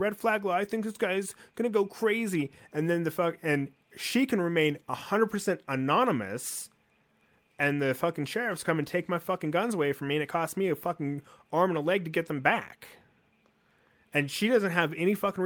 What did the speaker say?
red flag law. I think this guy's gonna go crazy, and then the fuck and she can remain hundred percent anonymous, and the fucking sheriffs come and take my fucking guns away from me, and it costs me a fucking arm and a leg to get them back and she doesn't have any fucking